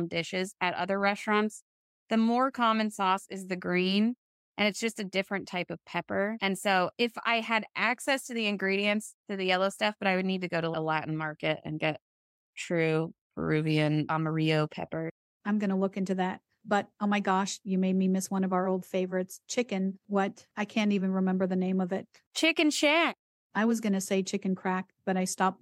dishes at other restaurants. The more common sauce is the green and it's just a different type of pepper. And so if I had access to the ingredients to the yellow stuff, but I would need to go to a Latin market and get true Peruvian amarillo pepper. I'm going to look into that. But oh my gosh, you made me miss one of our old favorites, chicken. What? I can't even remember the name of it. Chicken shack. I was going to say chicken crack, but I stopped